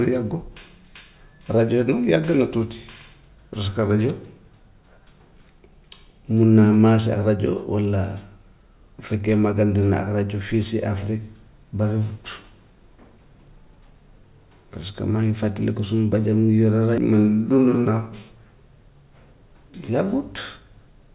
yàggut, rajo de moom yàgg na tuuti parce que rajo mun naa maase ak rajo walla bu fekkee magante na ak rajo fii si afrique bariwut, parce que maa ngi fàttaliku suma bàjjen mu ngi yore ra- man dundoon naa ko, yàggut.